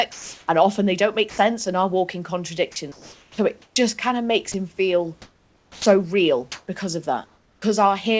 and often they don't make sense and are walking contradictions. So it just kind of makes him feel so real because of that. Because our